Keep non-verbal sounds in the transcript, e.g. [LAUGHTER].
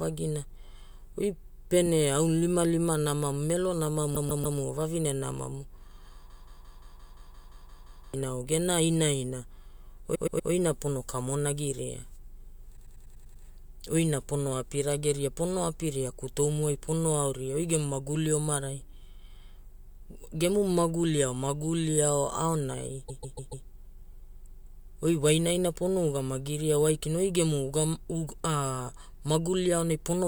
iwavagina. Oi jpene aulimalimamu namamu melo namamu, vavine naamamu, ina or gena inaina, oina pono kamonagiria. Oina pono api rageria, oina pono apiria kutoumuai pono aoria, oi gem maguli omarai. Gemu maguliao maguli ao aonai oi wa inaina pono ugamagiaria oo aikina [HESITATION] maguli aonai pono